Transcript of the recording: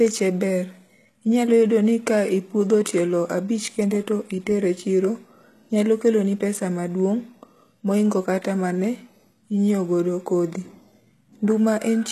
beche ber. Inyalo yudo ni ka ipudho tielo abich kende, to itero e chiro, nyalo keloni pesa maduong' mohingo kata mane inyiewo godo kodhi. Nduma en